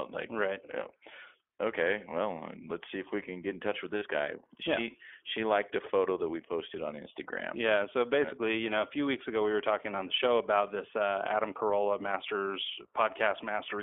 like right. You know, okay, well, let's see if we can get in touch with this guy. She yeah. she liked a photo that we posted on Instagram. Yeah. So basically, you know, a few weeks ago we were talking on the show about this uh, Adam Carolla Masters podcast mastery